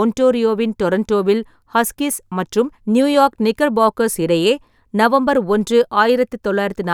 ஒன்டாரியோவின் டொரன்டோவில் ஹஸ்கிஸ் மற்றும் New York Knickerbockers இடையே நவம்பர் ஒன்று, ஆயிரத்து தொள்ளாயிரத்து